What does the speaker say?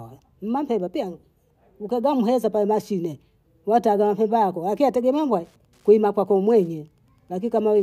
haya, ninampenda pia nkagaa muheza pawe mashine, wote wanhiahwi kibako aya pia wategemea mbwai kuima kwako mwenye, lakini kama wewe